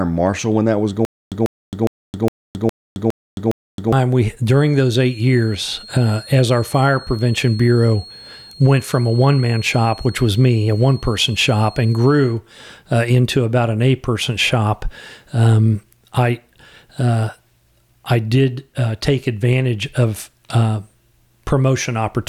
marshal when that was going time we, during those eight years, uh, as our fire prevention bureau went from a one man shop, which was me, a one person shop, and grew uh, into about an eight person shop. Um, I uh, I did uh, take advantage of uh, promotion